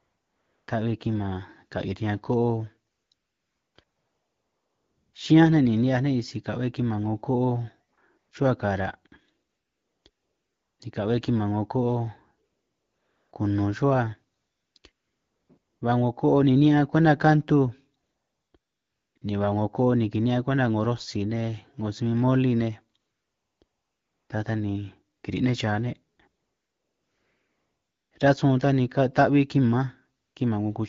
ta'bi kiman ka'i riñan ko'o chiñán ne' ni ni'hiaj ne' isi ka'be kiman 'ngo ko'o rruhua kara' ka'be kiman 'ngo kunun rruba ba 'ngo ko'o ni ni'ñan kwenta kantu ni ba 'ngo ko'o ni kini'ñan kwenta 'ngo rosi nej 'ngo si bin moli nej ta taj ni kiri' ne' cha ne' rasun ta ni ta'bi kimanj kiman 'ngo